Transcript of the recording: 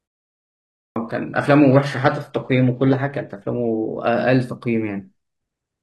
كان أفلامه وحشة حتى في التقييم وكل حاجة كانت أفلامه أقل تقييم يعني